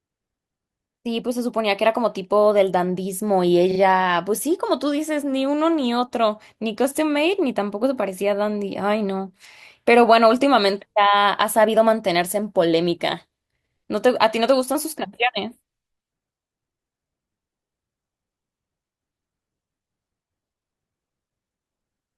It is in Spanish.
Sí, pues se suponía que era como tipo del dandismo y ella, pues sí, como tú dices, ni uno ni otro, ni custom made, ni tampoco se parecía a dandy. Ay, no. Pero bueno, últimamente ya ha sabido mantenerse en polémica. ¿No te, a ti no te gustan sus canciones?